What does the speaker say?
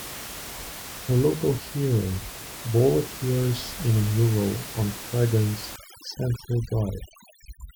A local hero, Ball appears in a mural on Creggan's Central Drive.